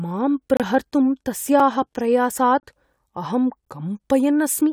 मां प्रहर्तुं तस्याः प्रयासात् अहं कम्पयन् अस्मि।